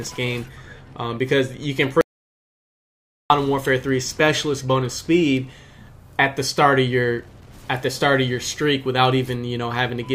this game um, because you can pretty Modern Warfare 3 specialist bonus speed at the start of your at the start of your streak without even you know having to get